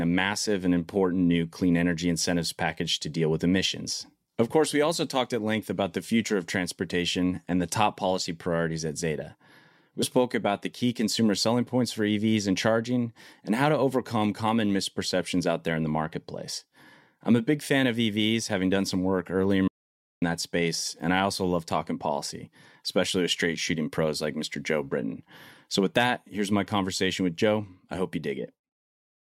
a massive and important new clean energy incentives package to deal with emissions. Of course, we also talked at length about the future of transportation and the top policy priorities at Zeta. We spoke about the key consumer selling points for EVs and charging and how to overcome common misperceptions out there in the marketplace. I'm a big fan of EVs, having done some work early in that space, and I also love talking policy, especially with straight shooting pros like Mr. Joe Britton. So, with that, here's my conversation with Joe. I hope you dig it.